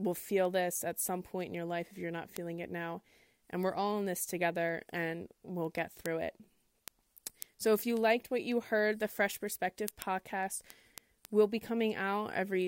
will feel this at some point in your life if you're not feeling it now. And we're all in this together and we'll get through it. So if you liked what you heard, the Fresh Perspective podcast will be coming out every